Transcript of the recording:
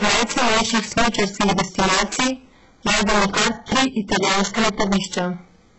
najcenejših smučarskih destinacij najdemo kar tri italijanska letovišča.